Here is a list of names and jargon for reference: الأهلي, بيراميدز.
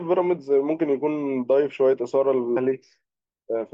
بيراميدز ممكن يكون ضايف شويه اثاره الموسم الاهلي آه، في